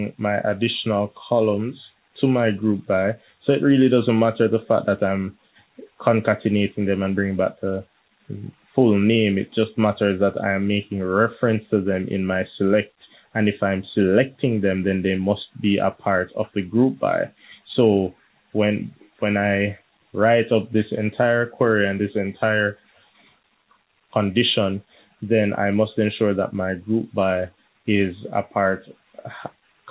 my additional columns to my group by, so it really doesn't matter the fact that I'm concatenating them and bringing back the full name. It just matters that I am making reference to them in my select. And if I'm selecting them, then they must be a part of the group by. So when, when I write up this entire query and this entire condition, then I must ensure that my group by is a part